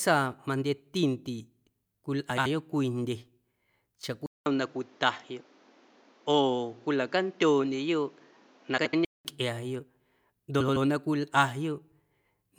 cantsaa majndyetindiiꞌ cwilꞌayoꞌ cwii jndye chacwijomn na cwitayoꞌ oo cwilacandyooꞌndyeyoꞌ nacañoom ncꞌiaayoꞌ ndoꞌ ljoꞌ na cwilꞌayoꞌ